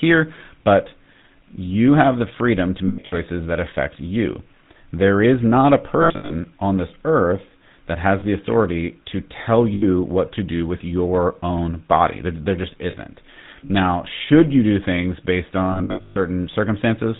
here, but you have the freedom to make choices that affect you. There is not a person on this earth that has the authority to tell you what to do with your own body. There, there just isn't. Now, should you do things based on certain circumstances?